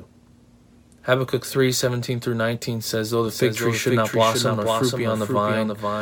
Habakkuk 3 17 through 19 says, Though the fig tree should not blossom, nor fruit be on the vine,